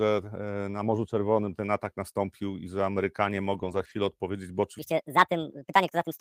że e, na Morzu Czerwonym ten atak nastąpił i że Amerykanie mogą za chwilę odpowiedzieć, bo oczywiście za tym, pytanie kto za tym stoi, bo to